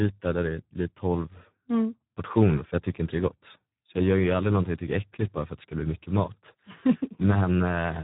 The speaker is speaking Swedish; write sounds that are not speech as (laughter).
där det blir 12 mm. portioner för jag tycker inte det är gott. Så jag gör ju aldrig någonting jag tycker är äckligt bara för att det ska bli mycket mat. (laughs) men eh,